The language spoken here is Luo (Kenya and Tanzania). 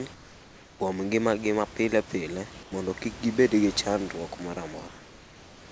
kuom ngimagi mapile pile mondo kik gibed gi chandruok moro amora.